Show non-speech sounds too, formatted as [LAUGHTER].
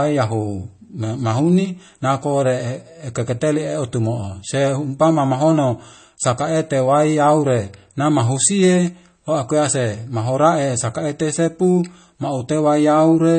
wai yaho me mahunu nakore'e [HESITATION] keketele utumo'o, sehumpama mahono saka ete waiyaure nama husie ho akuase mahora esaka ete sepu, maute wai yaure